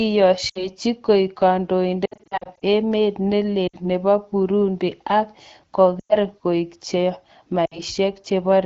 koik kondoidet ab emet neleel nebo Burudi ak koker'ngok chamaishek chekoborege